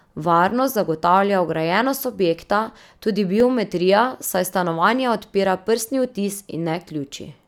Varnost zagotavlja ograjenost objekta in tudi biometrija, saj stanovanja odpira prstni odtis in ne ključi.